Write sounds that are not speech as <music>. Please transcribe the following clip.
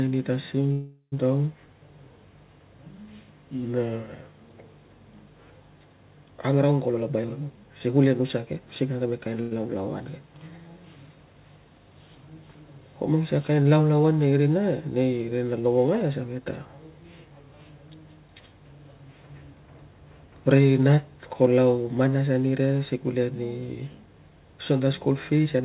ni tasim, taum, na ang raung kolo laba si kulenusa ke si kara kain laulauan ke. Ko mang sikei a kain laulauan nei rina, nei rina lovongai asuang ke ta, <noise> ri nat kio lau manas ani ria si gule ni asuang ta school fee asian